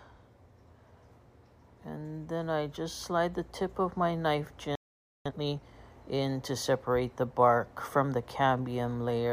And then I just slide the tip of my knife gently in to separate the bark from the cambium layer,